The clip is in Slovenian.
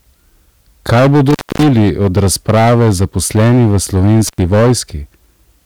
Kaj bodo imeli od razprave zaposleni v Slovenski vojski?